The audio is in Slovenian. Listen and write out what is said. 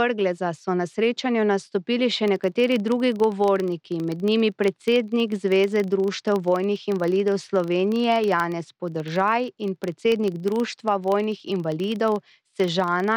Brgleza so na srečanju nastopili še nekateri drugi govorniki, med njimi predsednik Zveze društev vojnih invalidov Slovenije Janez Podržaj in predsednik Društva vojnih invalidov Sežana